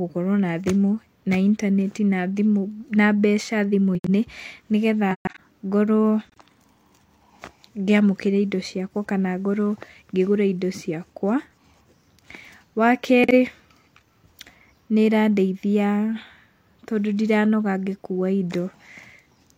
gũkorwo na thimũ, na intaneti na thimũ na mbeca thimũ-inĩ, nĩgetha ngorwo ngĩamũkĩra indo ciakwa kana ngorwo ngĩgũra indo ciakwa. Wakerĩ nĩĩrandeithia tondũ ndiranoga ngĩkua indo